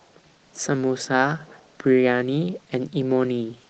Samosa Biryani and Imoni